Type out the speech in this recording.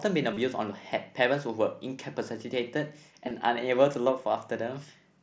been abused or had parents who were incapacitated and unable to look after them